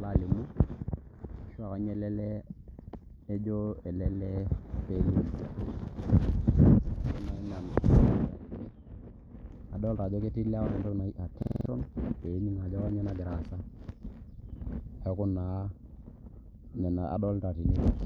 alo alimu ashua kanyioo ejo elelee peelimu adolita ajo ketii ilewa entoki naji attention peening ajo kanyioo nagira aasa neeku naa nena adolita tene